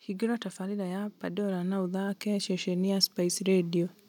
hingũra tabarĩra ya pandora na ũthaake ceceni ya spice rĩndiũ